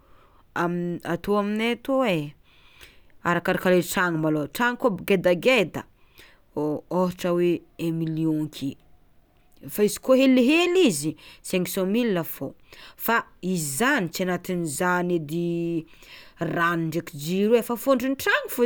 atô aminay atô arakaraka tragno malôha tragno koa ngezdangeda ôhatra hoe un million ake fa izy koa helihely izy cinq cent mille ake, fa izy zany tsy agnatin'izany edy rano ndraiky jiro e fa fôndron'ny tragno fô